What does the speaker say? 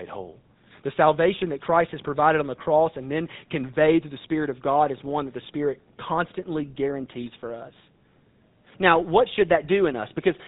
made whole. The salvation that Christ has provided on the cross and then conveyed through the Spirit of God is one that the Spirit constantly guarantees for us. Now, what should that do in us? Because